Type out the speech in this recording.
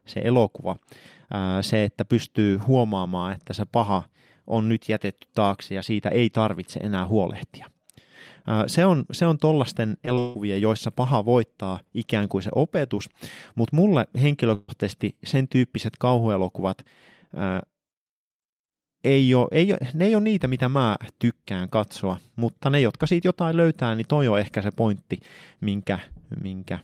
se elokuva, se, että pystyy huomaamaan, että se paha on nyt jätetty taakse ja siitä ei tarvitse enää huolehtia. Se on, se on tollasten elokuvia, joissa paha voittaa ikään kuin se opetus, mutta mulle henkilökohtaisesti sen tyyppiset kauhuelokuvat ei ole, ei ole, ne ei ole niitä, mitä mä tykkään katsoa, mutta ne, jotka siitä jotain löytää, niin toi on ehkä se pointti, minkä, minkä